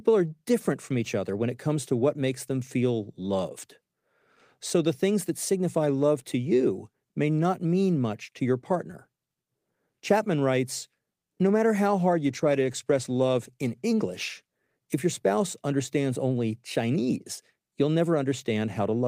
people are different from each other when it comes to what makes them feel loved. So the things that signify love to you may not mean much to your partner. Chapman writes No matter how hard you try to express love in English, if your spouse understands only Chinese, you'll never understand how to love